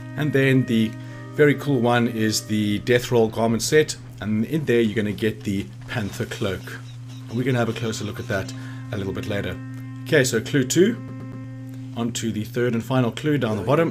And then the very cool one is the Death Roll garment set. And in there, you're going to get the Panther cloak. We're going to have a closer look at that a little bit later. Okay, so clue two. Onto the third and final clue down the bottom.